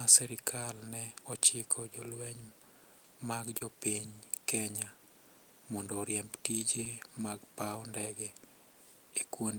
serikal ne ochiko jolweny mag jopiny Kenya (KDF) mondo oriemb tije mag paw ndege e kuonde